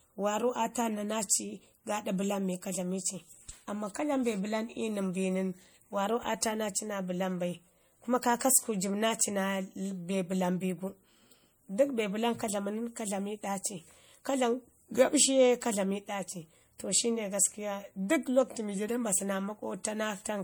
waarrau aa taana naa ci gaaɗa bəlan mi ka dlami ci, amman ka dlama be bəlan ii nən bi nən, waarrau aa taana ci naa bəlan bai, kumo kaakasku jibu naa ci naa be bəlan bi gu. Dək be bəlan ka dlamən, ka dlamu ɗa ci, ka dlam gaɓshu ye kadlami ɗa ci. To shine gaskiya, dək lakwtu mi ja da mbasu naa makwabta naa tamke